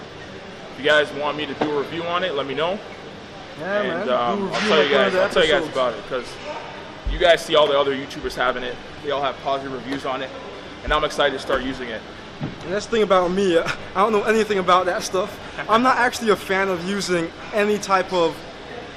if you guys want me to do a review on it, let me know. Yeah, and um, I'll tell you guys. I'll tell you guys about it because you guys see all the other YouTubers having it. They all have positive reviews on it, and I'm excited to start using it. And that's the thing about me. I don't know anything about that stuff. I'm not actually a fan of using any type of